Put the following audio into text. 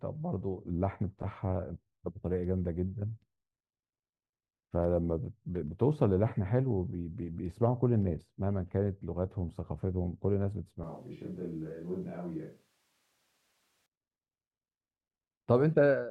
طب برضو اللحن بتاعها بطريقة جامدة جدا فلما بت- بتوصل للحن حلو بي بي بيسمعه كل الناس مهما كانت لغتهم ثقافتهم كل الناس بتسمعه بيشد ال- الودن قوي يعني طب انت